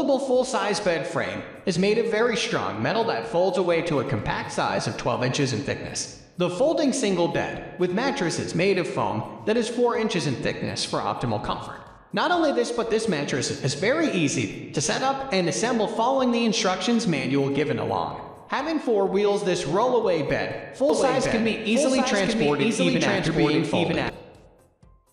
full-size bed frame is made of very strong metal that folds away to a compact size of 12 inches in thickness. The folding single bed with mattresses made of foam that is 4 inches in thickness for optimal comfort. Not only this, but this mattress is very easy to set up and assemble following the instructions manual given along. Having four wheels this rollaway bed, full size can be easily transported even after being folded.